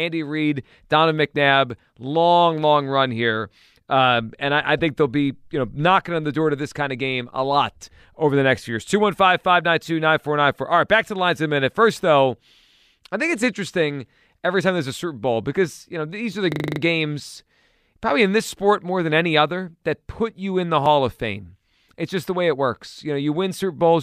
Andy Reid, Donovan McNabb, long, long run here. Um, and I, I, think they'll be, you know, knocking on the door to this kind of game a lot over the next years. 215 592 9494. All right, back to the lines in a minute. First, though, I think it's interesting every time there's a Super Bowl because, you know, these are the games, probably in this sport more than any other, that put you in the Hall of Fame. It's just the way it works. You know, you win Super Bowls,